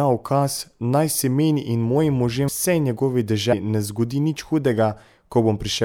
ukaz, naj se meni in mojim možem vsej njegovi deželi ne zgodi nič hudega, ko bom prišel